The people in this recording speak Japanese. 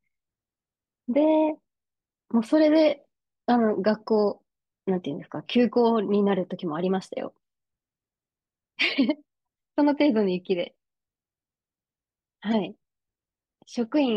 で、もうそれで、あの、学校、なんていうんですか、休校になる時もありましたよ。その程度の雪で。はい。職